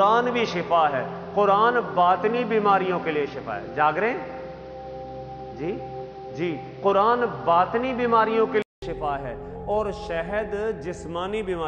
कुरान भी शिफा है कुरान बातनी बीमारियों के लिए शिफा है जागरे जी जी कुरान बातनी बीमारियों के लिए शिफा है और शहद जिस्मानी